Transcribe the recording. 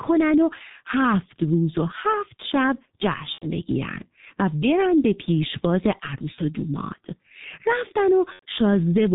کنن و هفت روز و هفت شب جشن بگیرن و برن به پیشواز عروس و دوماد رفتن و شازده و